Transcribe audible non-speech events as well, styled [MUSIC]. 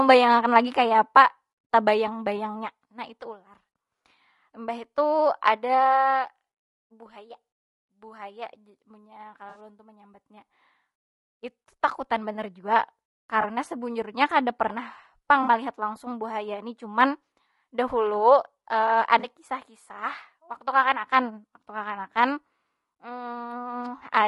membayang akan lagi kaya apa tabayang- bayangnya. Nah itu ular. Mbah itu ada buhaya. Buhaya jar, munnya kalau ulun tu menyambatnya. Itu takutan banar jua. Karena sebujurnya kada pernah pang melihat langsung buhaya ni. Cuman dahulu ada kisah- kisah, waktu kekanakan. Waktu kakanakan, [HESITATION]